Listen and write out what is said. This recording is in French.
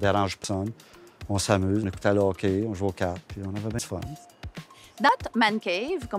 dérange personne. On s'amuse, écoute à l'hockey, on joue au cartes, puis on avait bien du fun. Dans votre man cave, comme